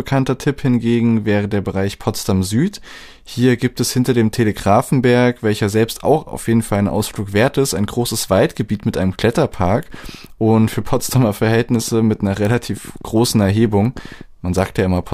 bekannter Tipp hingegen wäre der Bereich Potsdam Süd. Hier gibt es hinter dem Telegrafenberg, welcher selbst auch auf jeden Fall einen Ausflug wert ist, ein großes Waldgebiet mit einem Kletterpark und für Potsdamer Verhältnisse mit einer relativ großen Erhebung, man sagt ja immer,